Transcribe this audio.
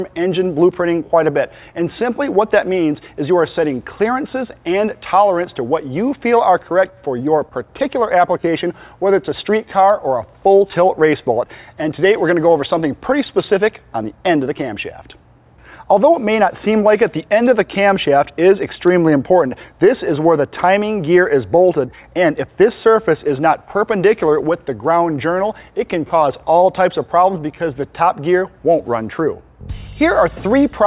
engine blueprinting quite a bit. And simply what that means is you are setting clearances and tolerance to what you feel are correct for your particular application, whether it's a street car or a full tilt race bullet. And today we're going to go over something pretty specific on the end of the camshaft. Although it may not seem like it, the end of the camshaft is extremely important. This is where the timing gear is bolted, and if this surface is not perpendicular with the ground journal, it can cause all types of problems because the top gear won't run true. Here are three